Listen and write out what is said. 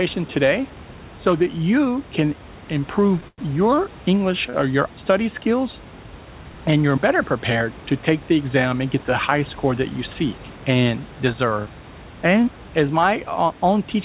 today so that you can improve your English or your study skills and you're better prepared to take the exam and get the high score that you seek and deserve. And as my uh, own teaching